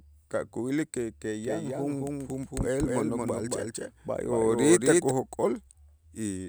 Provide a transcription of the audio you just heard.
uka kuyilik que que yan jun- junp'eel mo'nok b'a'alche' b'ay orita kujok'ol y